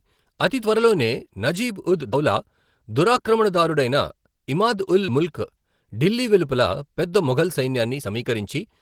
అతి త్వరలోనే నజీబ్ ఉద్ దౌలా దురాక్రమణదారుడైన ఇమాద్ ఉల్ ముల్క్ ఢిల్లీ వెలుపల పెద్ద మొఘల్ సైన్యాన్ని సమీకరించి